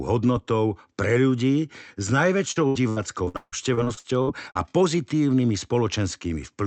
hodnotou pre ľudí, s najväčšou diváckou návštevnosťou a pozitívnymi spoločenskými